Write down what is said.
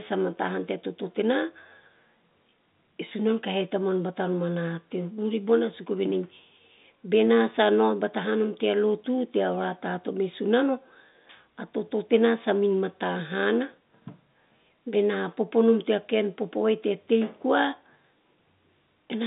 sa mata hana tea toto tena, e sunano kahi haihai tamoana batanom ana teo vuri bona suku venei bena sa nao tamoana ana teo vuri bona suku venei bena sa nao tamoana bata hanom tea lotu tea vata`ato me sunano, a toto tena samin mata hana. Bena popononi teo kaen popo vai tea tei koa ena